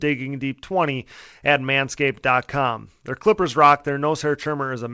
DIGGINGDEEP20 at manscaped.com. Their clippers rock, their nose hair trimmer is